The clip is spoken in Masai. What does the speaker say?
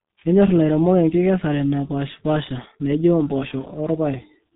Kenyor ilairemok enkikesare napashpasha naijo mposho o paek.